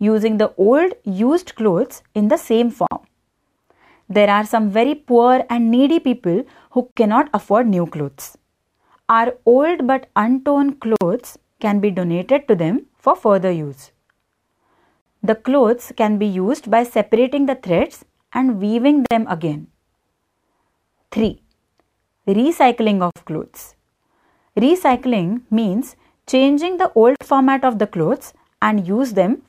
using the old used clothes in the same form. There are some very poor and needy people who cannot afford new clothes. Our old but untorn clothes can be donated to them for further use. The clothes can be used by separating the threads and weaving them again. 3. Recycling of clothes. Recycling means changing the old format of the clothes and use them